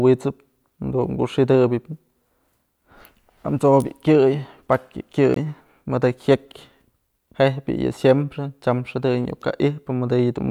kuwit'sëp, dun kuxidëp amzo'o bi'i kyëy, pakya kyëy mëdë jyëk, je'eb bi'i yë siemprem, tyam xëdëñ iuk ka ijpä madëyë dun